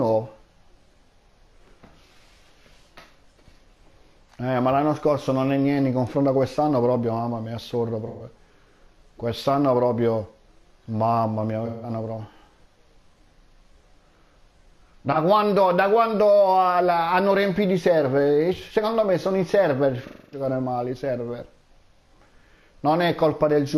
nuovo. Eh, ma l'anno scorso non è niente in confronto a quest'anno proprio, mamma mia, assurdo proprio. Quest'anno proprio, mamma mia, quest'anno proprio. Da quando, da quando alla, hanno riempito i server, secondo me sono i server che fanno giocare male, i server. Non è colpa del